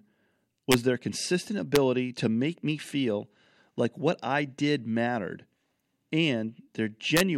was their consistent ability to make me feel like what I did mattered and their genuine